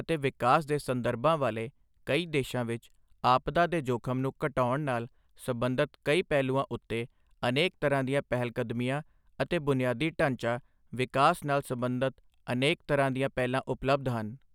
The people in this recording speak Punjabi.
ਅਤੇ ਵਿਕਾਸ ਦੇ ਸੰਦਰਭਾਂ ਵਾਲੇ ਕਈ ਦੇਸ਼ਾਂ ਵਿੱਚ ਆਪਦਾ ਦੇ ਜੋਖ਼ਮ ਨੂੰ ਘਟਾਉਣ ਨਾਲ ਸਬੰਧਤ ਕਈ ਪਹਿਲੂਆਂ ਉੱਤੇ ਅਨੇਕ ਤਰ੍ਹਾਂ ਦੀਆਂ ਪਹਿਲਕਦਮੀਆਂ ਅਤੇ ਬੁਨਿਆਦੀ ਢਾਂਚਾ ਵਿਕਾਸ ਨਾਲ ਸਬੰਧਤ ਅਨੇਕ ਤਰ੍ਹਾਂ ਦੀਆਂ ਪਹਿਲਾਂ ਉਪਲੱਬਧ ਹਨ।